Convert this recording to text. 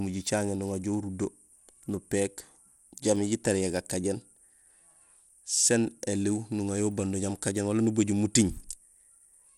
jicaŋéén nuŋa jo urudo nupéék jambi jitariya gakajéén; sén éliw nuŋa yo uban do jambi kajéén wala nubajul muting